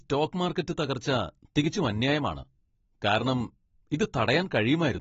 Stock market തകർച്ച തികച്ചും അന്യായമാണ്, കാരണം ഇത് തടയാൻ കഴിയുമായിരുന്നു.